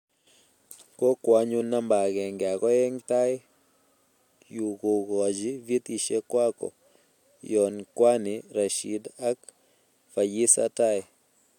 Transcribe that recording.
kokwa anyun namba akenge ak oeng tai yu kokoji vyetishe kwako, yon kwanii Rashid ak Fasiya tai